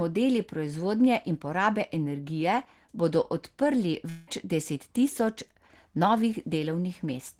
modeli proizvodnje in porabe energije bodo odprli več deset tisoč novih delovnih mest.